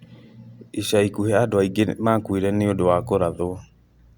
ica ikuhĩ andũ aingĩ makuire nĩũndũ wa kũrathwo